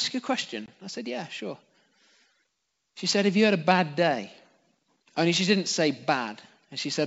ask you a question?" I said, "Yeah, sure." She said, "Have you had a bad day?" Only she didn't say bad, and she said